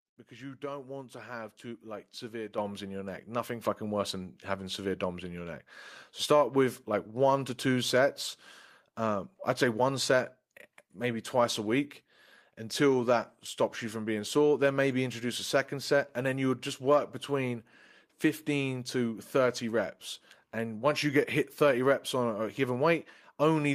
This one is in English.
because you don't want to have two like severe DOMs in your neck. Nothing fucking worse than having severe DOMs in your neck. So start with like one to two sets. Um, I'd say one set maybe twice a week until that stops you from being sore. Then maybe introduce a second set and then you would just work between 15 to 30 reps. And once you get hit 30 reps on a given weight, only